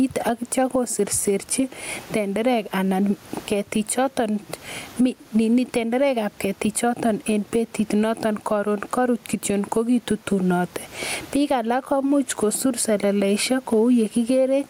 ak ityo koserserchi tenderek anan ketik choton ,tenderek ab ketik choton en betit noton korun korut kityok ko kitutunote, bik alak komuch kosur seleleishek kou yekikere ole